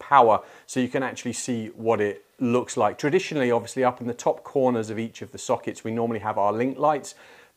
power so you can actually see what it looks like. Traditionally, obviously up in the top corners of each of the sockets, we normally have our link lights.